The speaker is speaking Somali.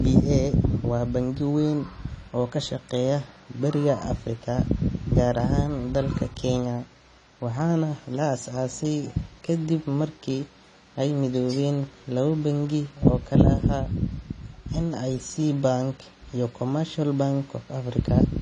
NCBA waa bangi weyn oo ka shaqeeya bariga Afrika, gaar ahaan dalka Kenya, waxaana la aasaasay kadib markii ay midoobeen labo bangi oo kala ahaa NIC Bank iyo Commercial Bank of Africa